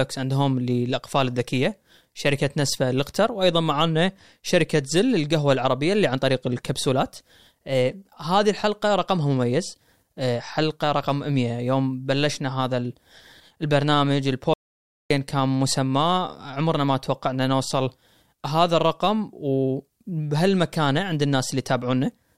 لوكس أند هوم للأقفال الذكية شركة نسفة لقتر وأيضا معنا شركة زل للقهوة العربية اللي عن طريق الكبسولات آه هذه الحلقة رقمها مميز آه حلقة رقم 100 يوم بلشنا هذا البرنامج البودكاست أيا كان مسماه عمرنا ما توقعنا نوصل هذا الرقم وبهالمكانة عند الناس اللي يتابعونا